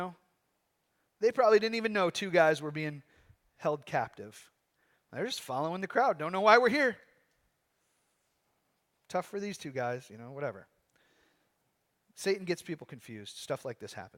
know, they probably didn't even know two guys were being held captive. They're just following the crowd. Don't know why we're here. Tough for these two guys, you know, whatever. Satan gets people confused. Stuff like this happens.